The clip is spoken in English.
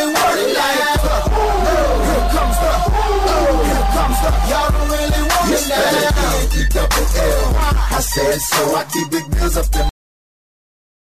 want it like that. the, here comes the, here comes the. Y'all don't really want it like that. Double L. I said so. I keep big bills up in